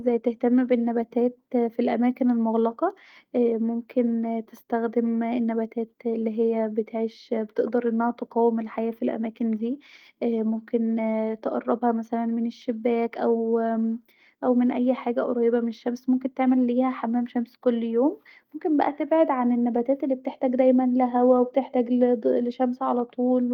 تهتم بالنباتات في الأماكن المغلقه ممكن استخدم النباتات الي بتعيش الي بتقدر أنها تقاوم الحياه في الأماكن ديه ممكن تقربها مثلا من الشباك أو من اي حاجه قريبه من الشمس ممكن تعمل الي هي حمام شمس كل يوم ممكن بقي تبعد عن النباتات الي بتحتاح دايما لهوا وشمس علي طول